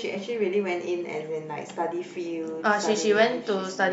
she actually really went in as in like study field to study she's